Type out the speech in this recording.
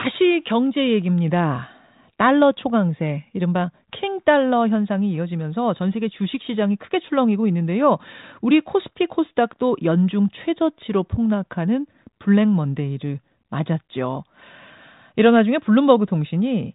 다시 경제 얘기입니다. 달러 초강세, 이른바 킹달러 현상이 이어지면서 전 세계 주식시장이 크게 출렁이고 있는데요. 우리 코스피 코스닥도 연중 최저치로 폭락하는 블랙 먼데이를 맞았죠. 이런 와중에 블룸버그 통신이